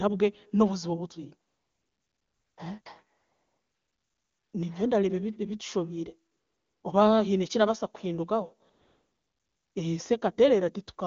nabwe n'obuzibu butwine, nibyo ndareeba ebi- ebitushobiire oba hiine ekirabaasa kuhindukaho ensi ekatereera titukaamanya